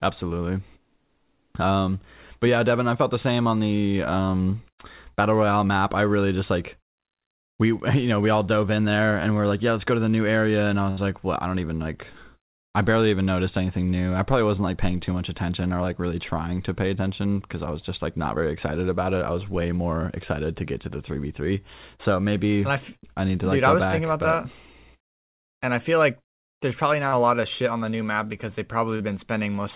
Absolutely. Um, but yeah, Devin, I felt the same on the um, battle royale map. I really just like we you know we all dove in there and we are like yeah let's go to the new area and I was like well I don't even like I barely even noticed anything new. I probably wasn't like paying too much attention or like really trying to pay attention because I was just like not very excited about it. I was way more excited to get to the three v three. So maybe I, f- I need to like. Dude, I was back, thinking about but... that, and I feel like there's probably not a lot of shit on the new map because they've probably been spending most